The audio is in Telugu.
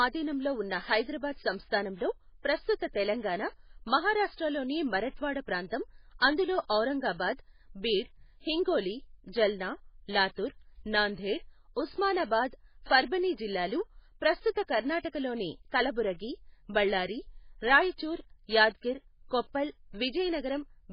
ఆధీనంలో ఉన్న హైదరాబాద్ సంస్థానంలో ప్రస్తుత తెలంగాణ, మహారాష్ట్రలోని మరఠ్వాడా ప్రాంతం, అందులో ఔరంగాబాద్, బీడ్, హింగోలి, జల్నా, లాతూర్, నాందేడ్, ఉస్మానాబాద్, పర్భనీ జిల్లాలు, ప్రస్తుత కర్ణాటకలోని కలబురగి, బళ్లారి, రాయచూర్, యాద్గిర్, కొప్పల్, విజయనగరం,